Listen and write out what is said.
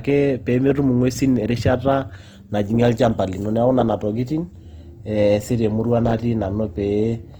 ake , pee metum ing`uesin erishata najing`ie olchamba lino. Niaku nena tokitin easi te murua natii nanu pee